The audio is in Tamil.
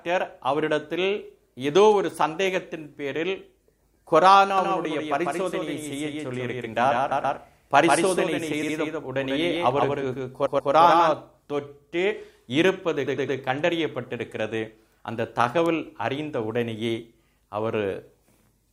அவரிடத்தில் ஏதோ ஒரு சந்தேகத்தின் பேரில் கொரோனாவினுடைய பரிசோதனையை செய்ய சொல்லியிருக்கின்றார் பரிசோதனை செய்த உடனேயே அவருக்கு கொரோனா தொற்று இருப்பது கண்டறியப்பட்டிருக்கிறது அந்த தகவல் அறிந்த உடனேயே அவர்